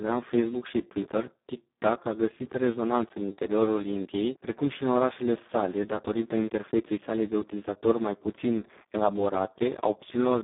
Facebook și Twitter, TikTok dacă a găsit rezonanță în interiorul Indiei, precum și în orașele sale, datorită interfeței sale de utilizator mai puțin elaborate, a opțiunilor